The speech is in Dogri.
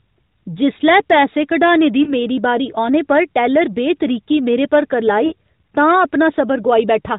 जिसलै पैसे कढाने दी मेरी बारी औने पर टैल्लर बेतरीकी मेरे पर करलाई तां अपना सबर गोआई बैठा।